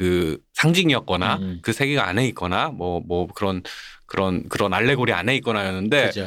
그 상징이었거나 음. 음. 그 세계가 안에 있거나 뭐뭐 뭐 그런 그런 그런 알레고리 안에 있거나였는데